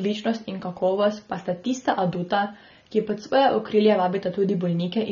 odličnost in kakovost pa sta tista aduta, ki pod svoje okrilje vabita tudi bolnike